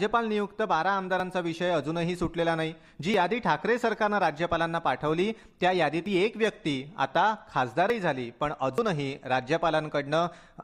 राज्यपाल नियुक्त बारा आमदारांचा विषय अजूनही सुटलेला नाही जी यादी ठाकरे सरकारनं राज्यपालांना पाठवली त्या यादीतली एक व्यक्ती आता खासदारही झाली पण अजूनही राज्यपालांकडनं